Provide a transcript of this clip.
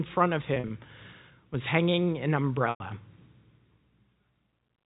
front of him was hanging an umbrella.